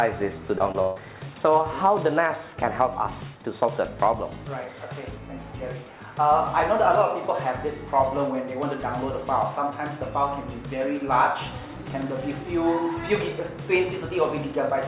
sizes to download. So how the NAS can help us to solve that problem? Right. Okay. Thanks, Jerry. I know that a lot of people have this problem when they want to download a file. Sometimes the file can be very large, It can be a few, few 20, 30, or 50 gigabytes